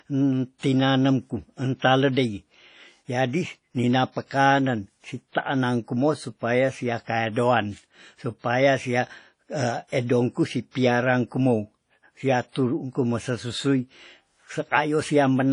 ntinanemku entale dei, jadi ninapekanen sitanang kumou supaya siakaedoan- supaya sia edongku si piarang kumou siaturu ungku mesesusui sekayo sia